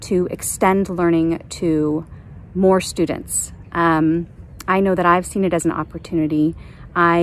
to extend learning to more students. Um, I know that I've seen it as an opportunity. I,